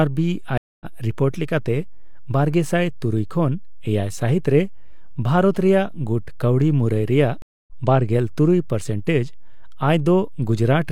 B I report ᱞᱮᱠᱟᱛᱮ, ᱵᱟᱨᱜᱮᱥᱟᱭ ᱛᱩᱨᱩᱭ ᱠᱷᱚᱱ ᱮᱭᱟᱭ ᱥᱟᱹᱦᱤᱛ ᱨᱮ ᱵᱷᱟᱨᱚᱛ ᱨᱮᱭᱟᱜ ᱜᱩᱴ ᱠᱟᱹᱣᱰᱤ ᱢᱩᱨᱟᱹᱭ ᱨᱮᱭᱟᱜ ᱵᱟᱨᱜᱮᱞ ᱛᱩᱨᱩᱭ ᱯᱟᱴᱥᱮᱱᱴᱮᱡᱽ ᱟᱭ ᱫᱚ ᱜᱩᱡᱽᱨᱟᱴ